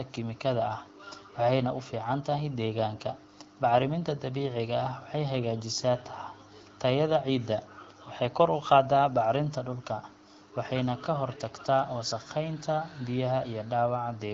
kiimikada ah, waxayna u fiican tahay deegaanka. Bacriminta dabiiciga ah waxay hagaajisaa tayada ciidda, waxay kor u qaadaa bacrinta dhulka, waxayna ka hortagtaa wasakheynta biyaha iyo dhaawaca